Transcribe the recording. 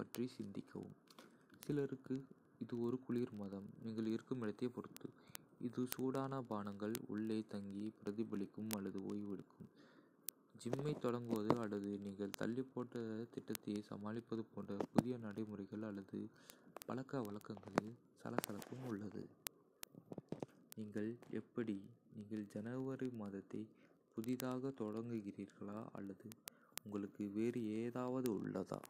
ஒரு சிறிய தயாரிப்பு